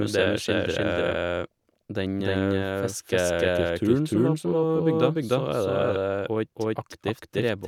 det museet skildrer den fiskekulturen som var på bygda, så er det óg et aktivt